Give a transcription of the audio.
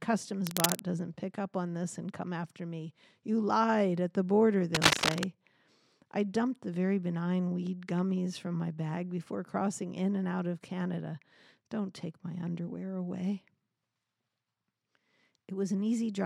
customs bot doesn't pick up on this and come after me. You lied at the border, they'll say. I dumped the very benign weed gummies from my bag before crossing in and out of Canada. Don't take my underwear away. It was an easy